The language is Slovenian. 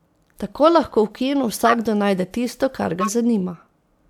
Tako lahko v kinu vsakdo najde tisto, kar ga zanima.